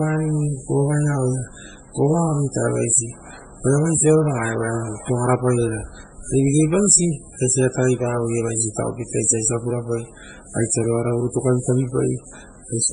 rivo pao vo ovaeaia kovoaaro ita evaisi, uva evaisi raga evo ia pogara pairara, evasi, evasi ita opita isi aisia re kavikavipai, aisire evaoara rutu kavikavipai,